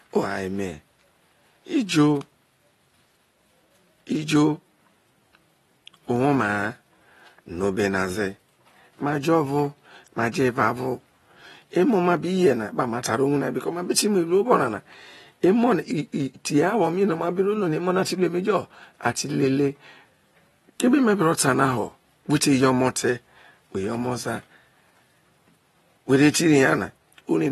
o aye me ijo ijo owoma ha no obe naze ma jo o̱vo ma jo̱ eva o̱vo emo̱ ma epano mati ro wuna i because emo no ma biye noi theh awo mi na emo na emo na biti ui emejo ati lale kume me be ro̱ ta ho̱ wetu o̱mote we ye omo za were ti ri ha na oni